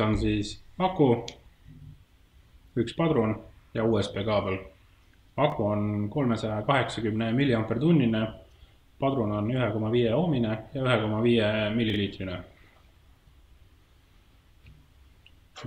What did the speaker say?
on siis aku, üks padrun ja USB kaabel. aku on kolmesaja kaheksakümne milliampertunnine, padrun on ühe koma viie ohmine ja ühe koma viie milliliitrine.